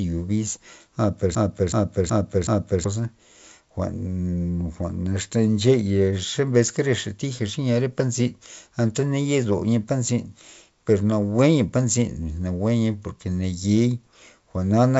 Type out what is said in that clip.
yo biz aa perze nzosa jwa'n- jwa'n asta ncheya xe mbeska re xa tija xe nya pa nzin anta naye'do nya pa nzin per nawue nya pa nzin nawue niay por naye' jwa'na nak